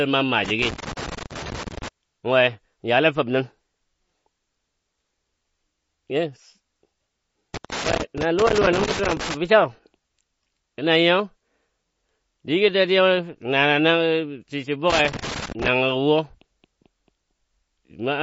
nə maam maaji gi we yale fəb dəm yes na luwai luwai nəngɔ mə swilen fəbi so gə nanyi yo digɔ dadiyabɔ na na nanga ja Swi buge nangɔ wo na